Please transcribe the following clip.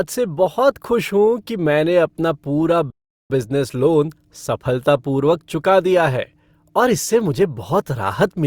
से बहुत खुश हूँ कि मैंने अपना पूरा बिजनेस लोन सफलतापूर्वक चुका दिया है और इससे मुझे बहुत राहत